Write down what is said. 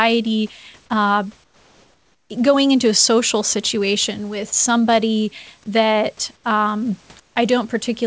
anxiety uh, going into a social situation with somebody that um, I don't particularly